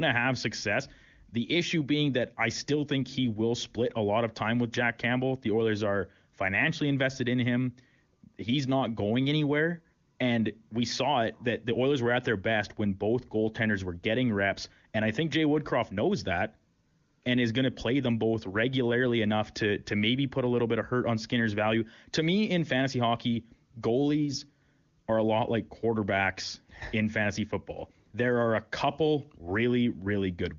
have success. The issue being that I still think he will split a lot of time with Jack Campbell. The Oilers are financially invested in him. He's not going anywhere. And we saw it that the Oilers were at their best when both goaltenders were getting reps. And I think Jay Woodcroft knows that and is going to play them both regularly enough to, to maybe put a little bit of hurt on Skinner's value. To me, in fantasy hockey, goalies are a lot like quarterbacks in fantasy football. There are a couple really, really good